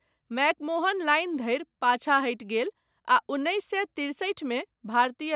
McMahon line धरि पाछाँ हटि गेल आ उन्नैस सए तिरसठिमे भारतीय